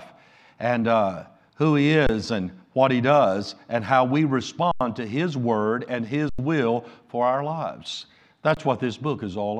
and uh, who He is and what He does, and how we respond to His word and His will for our lives. That's what this book is all